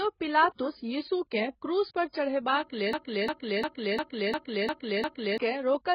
पिलातुस यीशुकेँ क्रूस पर चढ़यबाक लेल दंगाकेँ रोकल